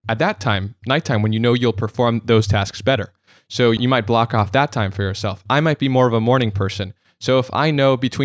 at that time, nighttime, when you know you'll perform those tasks better. So you might block off that time for yourself. I might be more of a morning person. So if I know between